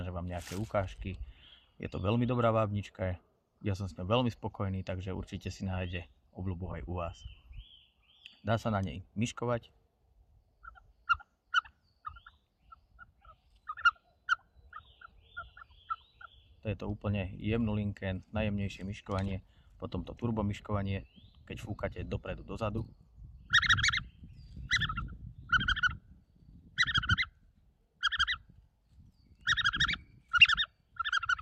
vám nejaké ukážky. Je to veľmi dobrá vábnička, ja som s ňou veľmi spokojný, takže určite si nájde obľubu aj u vás. Dá sa na nej myškovať, to je to úplne jemnulinké, najjemnejšie myškovanie, potom to myškovanie, keď fúkate dopredu, dozadu.